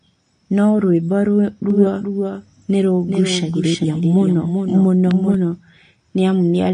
no rwĩmbo rũu nĩ rũngucagĩrĩria mũno, mũno,